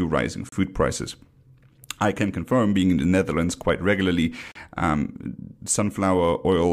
rising food prices. I can confirm, being in the Netherlands quite regularly, um, sunflower oil